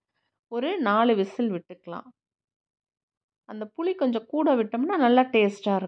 ஒரு நாலு விசில் விட்டுக்கலாம் அந்த புளி கொஞ்சம் கூட விட்டோம்னா நல்லா டேஸ்ட்டாக